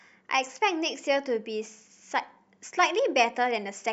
I expect next year to be slightly better than the second